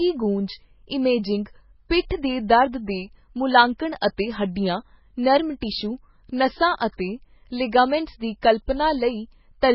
ਗੂੰਜ ਇਮੇਜਿੰਗ ਪਿੱਠ ਦੇ ਦਰਦ ਦੇ ਮੁੱਲਾਂਕਣ ਅਤੇ ਹੱਡੀਆਂ, ਨਰਮ ਟਿਸ਼ੂ, ਨਸਾਂ ਅਤੇ ਲਿਗਾਮੈਂਟਸ ਦੀ ਕਲਪਨਾ ਲਈ